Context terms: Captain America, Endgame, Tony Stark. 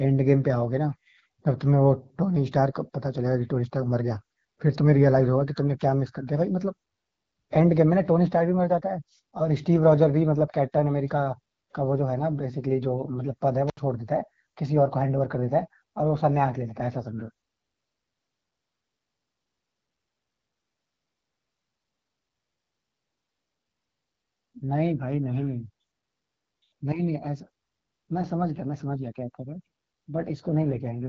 end game पे आओगे ना जब तुम्हें वो टोनी स्टार्क का पता चलेगा कि टोनी स्टार्क मर गया फिर तुम्हें रियलाइज होगा कि तुमने क्या मिस कर दिया भाई मतलब एंड गेम में ना टोनी स्टार्क भी मर जाता है और स्टीव रॉजर भी मतलब कैप्टन अमेरिका का वो जो है ना बेसिकली जो मतलब पद है छोड़ देता है किसी और को हैंड ओवर कर देता है और वो सन्यास ले लेता है ऐसा समझो नहीं भाई नहीं नहीं नहीं मैं समझ गया मैं समझ गया क्या कह रहे बट इसको नहीं लेके आएंगे